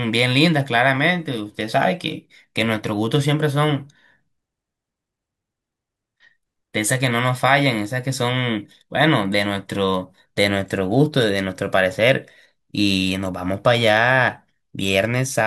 bien lindas, claramente. Usted sabe que, que nuestros gustos siempre son de esas que no nos fallan, esas que son, bueno, de nuestro, de nuestro gusto, de nuestro parecer. Y nos vamos para allá viernes,